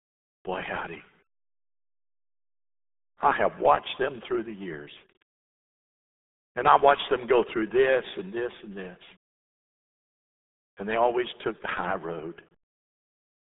boy, howdy. I have watched them through the years. And I watched them go through this and this and this. And they always took the high road